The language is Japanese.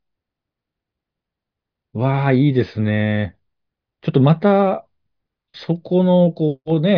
ん。わあ、いいですね。ちょっとまた、そこの、こうね、